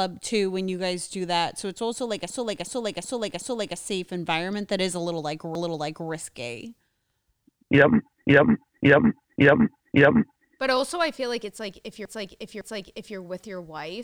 club too when you guys do that. So it's also like a safe environment that is a little like risky. Yep. But also I feel like it's like if you're with your wife,